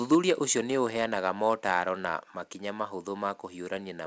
Ũthuthuria ũcio nĩ ũheanaga motaaro na makinya mahũthũ ma kũhiũrania na